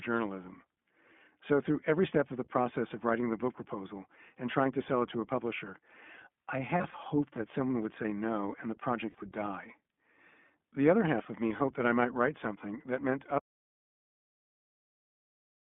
journalism. So, through every step of the process of writing the book proposal and trying to sell it to a publisher, I half hoped that someone would say no and the project would die. The other half of me hoped that I might write something that meant other